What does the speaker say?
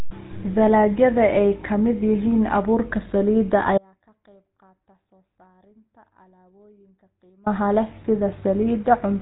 Dalagyada ay ka midka yihiin abuurka saliidda qiimaha leh sida saliidda